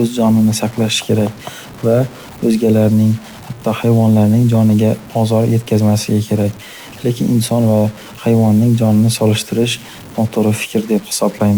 o’z jonini saqlashi kerak. Va o’zgalarning, hatto hayvonlarning joniga ozor yetkazmasligi kerak. Lekin inson va hayvonning jonini solishtirish noto’g’ri fikr deb hisoblayman.